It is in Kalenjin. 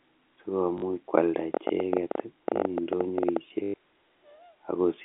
sikomuuch kwalda icheket en indonyoishek akosich